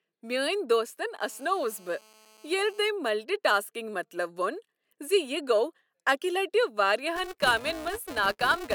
میٲنۍ دوستن اسنووُس بہٕ ییٚلہ تٔمۍ ملٹی ٹاسکنگ مطلب وُن زِ یہ گو اکہ لٹہ واریاہن کامین منز ناکام